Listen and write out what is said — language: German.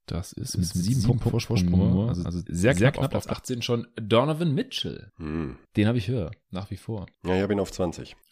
Das ist mit sieben Punkten Vorsprung nur, also sehr knapp auf Platz 18 schon Donovan Mitchell. Hm. Den habe ich höher, nach wie vor. Ja, ich habe ihn auf 20.